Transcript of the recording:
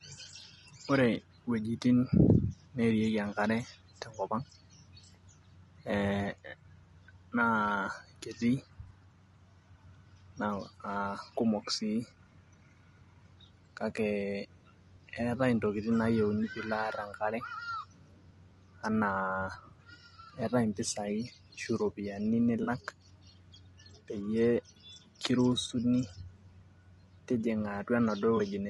Ore wuejitin naarieki enkare tenkop aang na ketii kumok sii kake eetae ntokitin nayieuni pilo aar enkare ashu ropiyani nilak peyie kiruusuni tijinga atua enaduo wueji